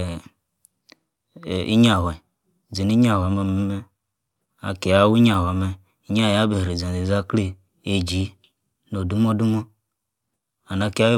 inyafuch, zi-injakueh ah-meh-meh, akia-wui-infatue, ah meh, inyia yah, yabihri- zen-zien izaklei, eiji, no-dumor-dumor, and